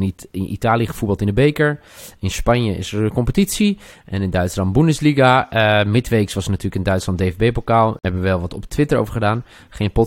It in, Italië gevoetbald in de beker. In Spanje is er een competitie. En in Duitsland Bundesliga. Uh, midweeks was natuurlijk in Duitsland DFB-pokaal. Hebben we wel wat op Twitter over gedaan. Geen